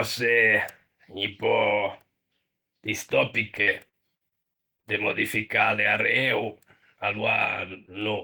cöse un pö distòpiche, de modificâle areo, aloa no,